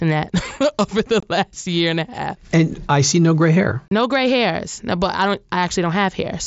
in that over the last year and a half. And I see no gray hair. No gray hairs. No, but I don't. I actually don't have hair,